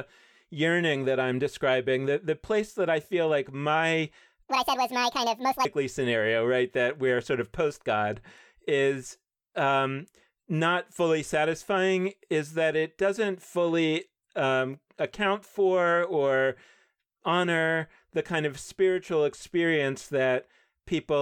yearning that I'm describing, the, the place that I feel like my what I said was my kind of most likely scenario, right? That we're sort of post God is um, not fully satisfying, is that it doesn't fully um, account for or honor the kind of spiritual experience that people